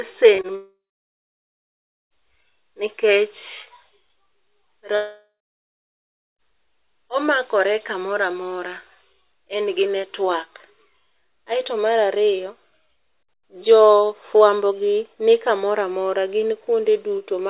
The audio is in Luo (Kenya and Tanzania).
sitesen nikech, omakore ka moro amora en gi network. Aito mar ariyo jo fwambo gi ni ka moro amora gin kuonde duto ma